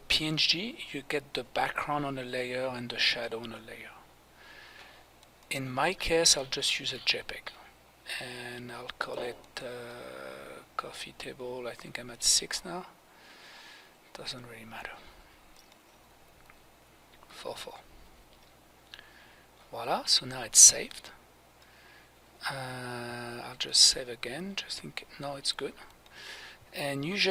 PNG, you get the background on a layer and the shadow on a layer. In my case, I'll just use a JPEG and I'll call it uh, coffee table. I think I'm at 6 now. Doesn't really matter. 4-4 voila so now it's saved uh, I'll just save again just think no it's good and usually